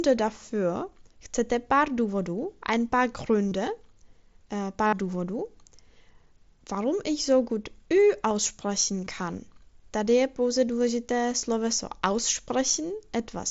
dafür? Chcete pár důvodů? Ein paar Gründe? Uh, pár důvodů? Warum ich so gut Ü aussprechen kann? Tady je pouze důležité sloveso aussprechen, etwas